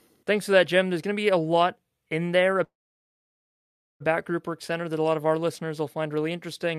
Thanks for that, Jim. There's going to be a lot in there about Group Work Center that a lot of our listeners will find really interesting.